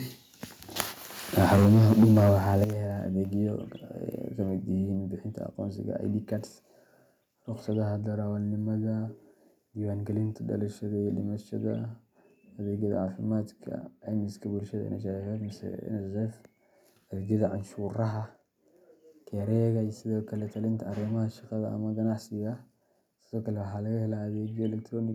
Xarumaha Huduma waxaa laga helaa adeegyo ay ka mid yihiin: bixinta aqoonsiga ID card, rukhsadaha darawalnimada, diiwaangelinta dhalashada iyo dhimashada, adeegyada caafimaadka, caymiska bulshada NHIF mise NSSF, adeegyada canshuuraha KRAga, iyo sidoo kale la-talinta arrimaha shaqada ama ganacsiga. Sidoo kale, waxaa laga helaa adeegyo elektaroonig